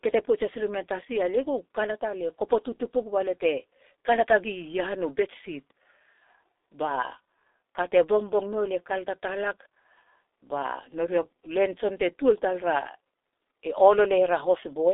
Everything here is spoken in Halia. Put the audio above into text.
kete pouts has rimei tasi, alia go kalata lie e kopo tutupug bate kalatagi iahana betsit. Ba kate bongbong nou lie kalata talag ba nori u len tson te tuol talar e ololeir a hosboi